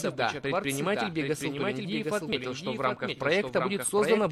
добыча кварцита. Предприниматель Бега Салтулиндиев отметил, что в рамках проекта будет создано